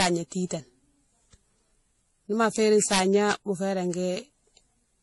sahigna titane, nima férien sahigna mofo régui